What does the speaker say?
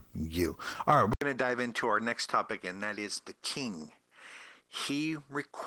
you. All right, we're going to dive into our next topic, and that is the king. He